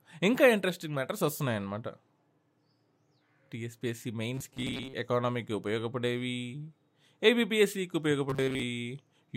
ఇంకా interesting matters వస్తున్నాయన్నమాట TSPSC మెయిన్స్కి ఎకానమీకి ఉపయోగపడేవి ఏబిపిఎస్సికి ఉపయోగపడేవి